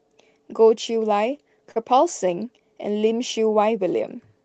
Goh Chiew Lye Kirpal Singh and Lim Siew Wai William